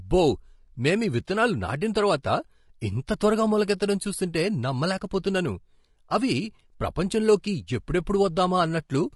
అబ్బో, మేం ఈ విత్తనాలు నాటిన తర్వాత ఇంత త్వరగా మొలకెత్తడం చూస్తుంటే నమ్మలేకపోతున్నాను. అవి ప్రపంచంలోకి ఎప్పుడెప్పుడు వద్దామా అన్నట్లు